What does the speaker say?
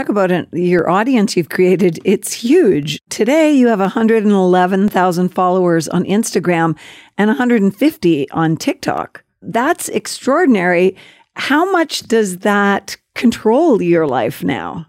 about an, your audience you've created it's huge today you have 111000 followers on instagram and 150 on tiktok that's extraordinary how much does that control your life now?